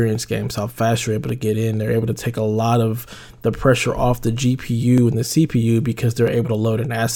games, how fast you're able to get in. They're able to take a lot of the pressure off the GPU and the CPU because they're able to load an asset